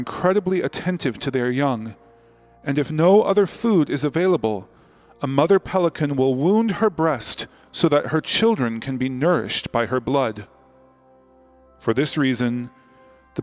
incredibly attentive to their young and if no other food is available, a mother pelican will wound her breast so that her children can be nourished by her blood. For this reason, the